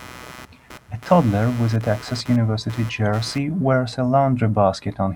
A toddler with a Texas university jersey wears a laundry basket on